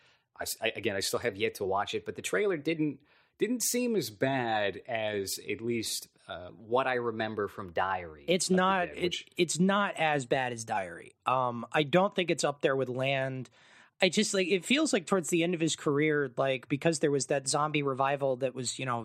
I, I again, I still have yet to watch it, but the trailer didn't didn't seem as bad as at least uh, what I remember from Diary. It's not. it's which... it's not as bad as Diary. Um, I don't think it's up there with Land. I just like it feels like towards the end of his career, like because there was that zombie revival that was, you know,